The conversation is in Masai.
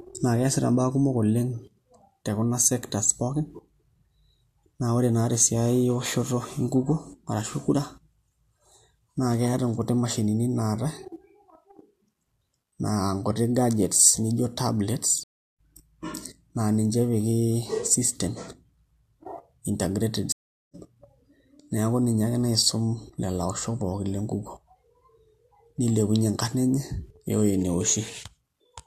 naa keesita mbaa kumok oleng te kuna sectors pookin naa ore naa tesiai eoshoto enkukuo naa keeta nkuti mashinini naatae naa nkuti gadgets nijio tablets naa ninche epiki system, integrated neeku ninye ake naisum lelo aoshok pookin le nkukuo nilepunyie enkarna enye woo ewueji neoshie.